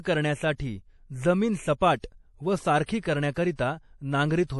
करण्यासाठी जमीन सपाट व सारखी करण्याकरिता नांगरीत